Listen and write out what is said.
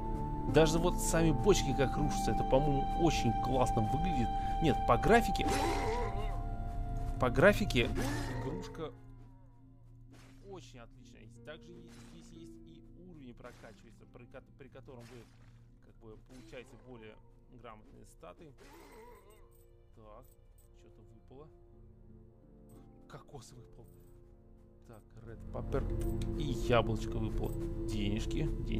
Даже вот сами бочки как рушатся, это, по-моему, очень классно выглядит. Нет, по графике... По графике игрушка очень отличная. Также здесь есть и уровень прокачивается, при, при котором вы как бы получаете более грамотные статы. Так, что-то выпало. Кокос выпал. Так, Red Pepper и яблочко выпало. Денежки,